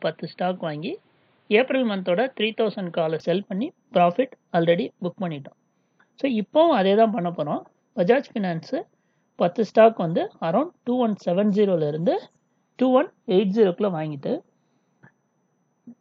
பத்து ஸ்டாக் வாங்கி April மந்தோட three thousand காலை செல் பண்ணி ப்ராஃபிட் ஆல்ரெடி புக் பண்ணிட்டோம் ஸோ இப்போவும் அதே தான் பண்ண போகிறோம் பஜாஜ் ஃபினான்ஸு பத்து ஸ்டாக் வந்து அரௌண்ட் டூ ஒன் செவன் ஜீரோலேருந்து டூ ஒன் எயிட் ஜீரோக்குள்ளே வாங்கிட்டு